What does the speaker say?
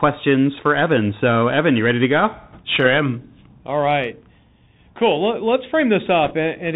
questions for Evan. So Evan, you ready to go? Sure am. All right. Cool. Let's frame this up. And